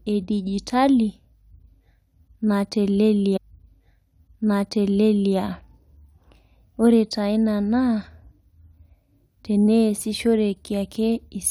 e digitali, metaa natelelia. Ore taa ina naa teniasishoreki ake